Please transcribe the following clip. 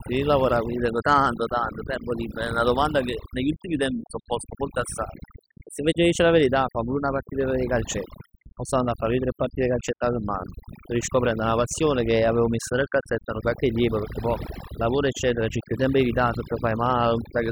finito di lavorà e quindi tengo tanto tanto tempo libero, è 'na domanda che negli ultimi tempi mi so posto molto assai e se v'aggia dicere a' verità fa pur 'na partit 'e calcetto. Mo sto andando a fa due o tre partite 'e calcetto a' semman. Sto riscoprendo una passione che avevo messo nel cassetto da 'nu sacc 'e tiempo pecchè pò. Lavoro eccetera e cerco semp 'e evità se t' faj mal, nun saj che